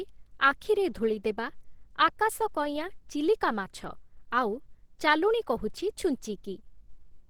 'ଆଖିରେ ଧୂଳିଦେବା', 'ଆକାଶ କଇଁଆ ଚିଲିକା ମାଛ', ଆଉ 'ଚାଲୁଣି କହୁଛି ଛୁଞ୍ଚିକି'